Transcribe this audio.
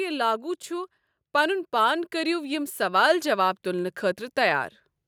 یہِ لاگوٗ چھ، پنُن پان کٔرِو یم سوال جواب تُلنہٕ خٲطرٕ تَیار۔